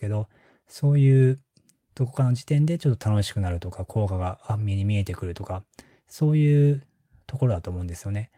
けど、そういうどこかの時点でちょっと楽しくなるとか、効果が目に見えてくるとか、そういうところだと思うんですよね。